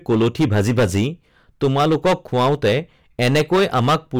কলঠী ভাজি ভাজি তোমালোকক খুৱাওতে এনেকৈ আমাক